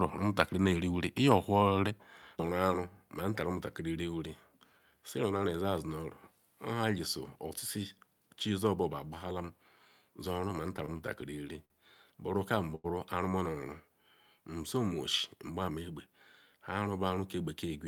oro omutakiri eriwuri iyo whoriri ma iru aru manta onutakiri riwuri si-iru aru iya zi nu-oro yehajizu, chulorobubu aqbahalam manta omutakiri buru kam buru ara ma nunnora nsum moshen ngba egbe nha aru bu aru ke gbekee